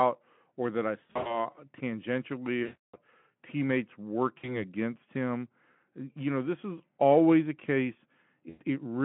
out, or that I saw tangentially teammates working against him. You know, this is always a case it, it really